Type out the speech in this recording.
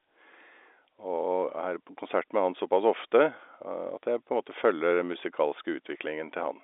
Og er på konsert med han såpass ofte at jeg på en måte følger den musikalske utviklingen til han.